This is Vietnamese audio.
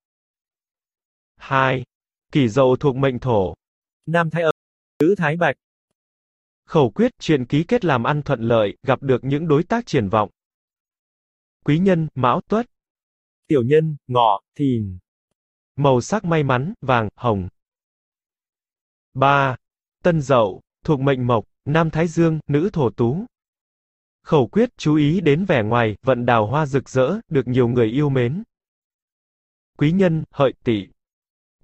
2. Kỷ dậu thuộc mệnh thổ. Nam thái âm, nữ thái bạch. Khẩu quyết chuyện ký kết làm ăn thuận lợi, gặp được những đối tác triển vọng. Quý nhân, mão tuất tiểu nhân, ngọ, thìn. Màu sắc may mắn, vàng, hồng. 3. Tân Dậu, thuộc mệnh mộc, nam thái dương, nữ thổ tú. Khẩu quyết chú ý đến vẻ ngoài, vận đào hoa rực rỡ, được nhiều người yêu mến. Quý nhân, hợi tỵ.